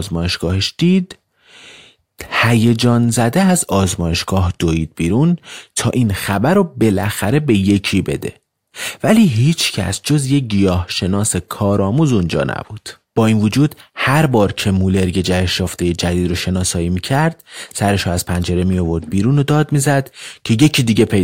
آزمایشگاهش دید هیجان زده از آزمایشگاه دوید بیرون تا این خبر رو بالاخره به یکی بده ولی هیچ کس جز یک شناس کارآموز اونجا نبود. با این وجود هر بار که مولر یه یافته جدید رو شناسایی میکرد سرش از پنجره می آورد بیرون و داد میزد که یکی دیگه پیدا